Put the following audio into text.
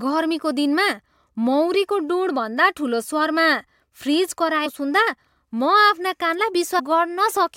गर्मीको दिनमा मौरीको ढुँडभन्दा ठुलो स्वरमा फ्रिज कराएको सुन्दा म आफ्ना कानलाई विश्वास गर्न सकिनँ!